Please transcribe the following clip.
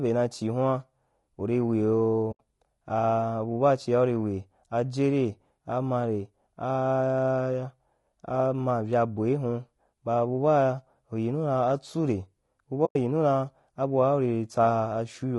na chi huan uri we a abu ba chía uri we eye re, ama re a amaa uya bol hun ba bu baa uyi nu dan atsure bu baa uyinu dan abu baa uri tsu afyu ciyo